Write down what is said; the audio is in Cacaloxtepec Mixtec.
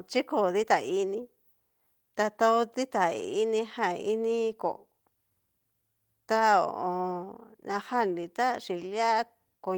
chiko ditá ini, ta gtaó dita inijan ini kóo ta ho o on. najan ni xhin lia